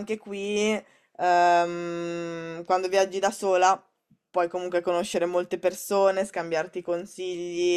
anche qui ehm, quando viaggi da sola. Puoi comunque conoscere molte persone, scambiarti consigli